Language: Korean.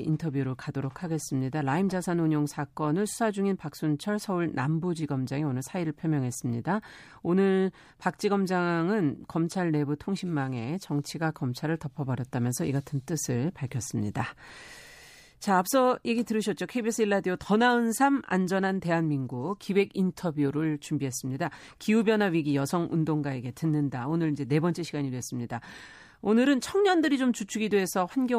인터뷰로 가도록 하겠습니다. 라임 자산 운용 사건을 수사 중인 박순철 서울 남부지검장이 오늘 사의를 표명했습니다. 오늘 박지검장은 검찰 내부 통신망에 정치가 검찰을 덮어버렸다면서 이 같은 뜻을 밝혔습니다. 자, 앞서 얘기 들으셨죠? KBS 1라디오더 나은 삶 안전한 대한민국 기획 인터뷰를 준비했습니다. 기후변화 위기 여성 운동가에게 듣는다. 오늘 이제 네 번째 시간이 됐습니다. 오늘은 청년들이 좀 주축이 돼서 환경